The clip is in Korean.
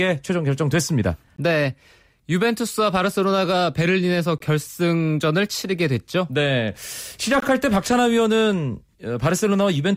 최종 결정됐습니다. 네. 유벤투스와 바르셀로나가 베를린에서 결승전을 치르게 됐죠. 네. 시작할 때 박찬하 위원은 어, 바르셀로나와